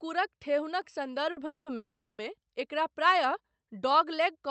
कुकुरक ठेहुनक सन्दर्भमे एकरा प्रायः 'डॉगलेग'